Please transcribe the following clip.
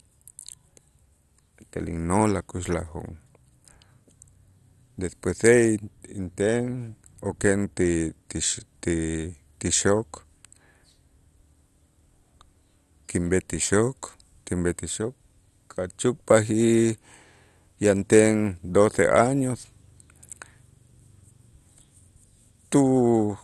etel innoolaj kuxlajoo', despuese inten oken ti x- ti ti xok kinb'etik xok, kinb'etik xok ka' chukpajij yanten doce años, tu